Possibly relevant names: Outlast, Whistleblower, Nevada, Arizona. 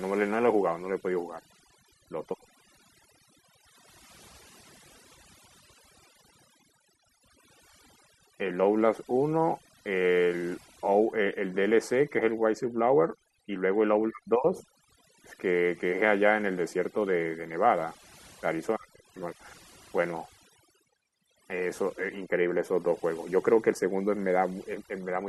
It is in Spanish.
no me lo no lo he jugado, no lo he podido jugar. los dos el Outlast uno el, O- eh, el DLC, que es el Whistleblower, y luego el Outlast 2 que, que es allá en el desierto de, de Nevada, de Arizona. Bueno, bueno, eso es increíble esos dos juegos. Yo creo que el segundo me da, mu- eh, me da